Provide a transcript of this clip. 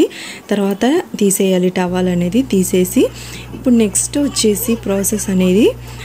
తర్వాత తీసేయాలి టవల్ అనేది తీసేసి ఇప్పుడు నెక్స్ట్ వచ్చేసి ప్రాసెస్ అనేది